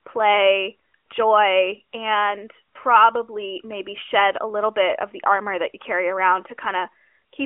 play, joy, and probably maybe shed a little bit of the armor that you carry around to kind of keep